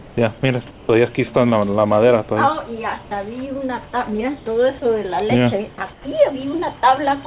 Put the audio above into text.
Ya, mira, todavía aquí está la, madera todavía. Oh, y hasta vi una tabla, mira todo eso de la leche. Aquí había una tabla